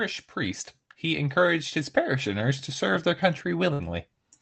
priest, he encouraged his parishioners to serve their country willingly.